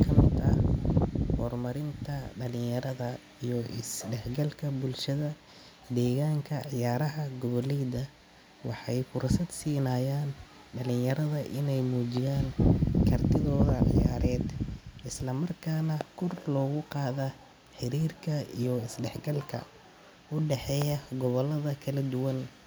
ka mid ah horumarinta dhalinyarada iyo is dhexgalka bulshada deegaanka. Ciyaaraha goboleyda waxay fursad siinayaan dhalinyarada inay muujiyaan kartidooda ciyaareed, isla markaana kor loogu qaado xiriirka iyo isdhexgalka u dhexeeya gobollada kala duwan.